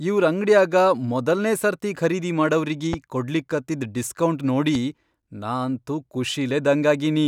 ಇವ್ರ್ ಅಂಗ್ಡ್ಯಾಗ ಮೊದಲ್ನೇ ಸರ್ತಿ ಖರೀದಿ ಮಾಡವ್ರಿಗಿ ಕೊಡ್ಲಿಕತ್ತಿದ್ ಡಿಸ್ಕೌಂಟ್ ನೋಡಿ ನಾ ಅಂತೂ ಖುಷಿಲೇ ದಂಗಾಗೀನಿ.